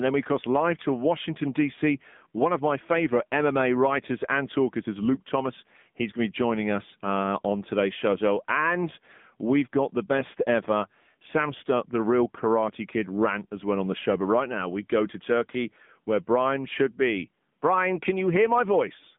then we cross live to Washington, D.C. One of my favourite MMA writers and talkers is Luke Thomas. He's going to be joining us uh, on today's show. So, and we've got the best ever Samster, the real Karate Kid rant as well on the show. But right now, we go to Turkey, where Brian should be. Brian, can you hear my voice?